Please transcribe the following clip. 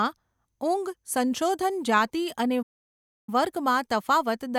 ઊંઘ સંશોધન જાતિ અને વર્ગમાં તફાવત